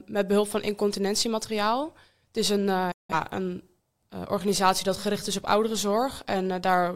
met behulp van incontinentiemateriaal. Het is een, eh, ja, een eh, organisatie dat gericht is op ouderenzorg. En eh, daar